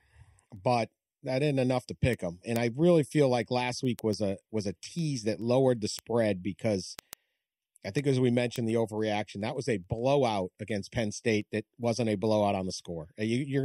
But that isn't enough to pick them. And I really feel like last week was a was a tease that lowered the spread because I think as we mentioned the overreaction, that was a blowout against Penn State that wasn't a blowout on the score. Uh, you, are